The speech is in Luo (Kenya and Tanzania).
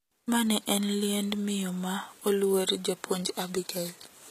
Ma ne en liend miyo ma oluor japuonj Abigael.